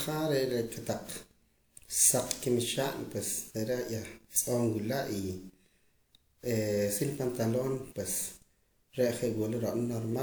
Ja re' re' kotaq saq kamix'an pues re' re' yah tz'oo' nwila' y sa nupantalon pues re je' wula ro'na normal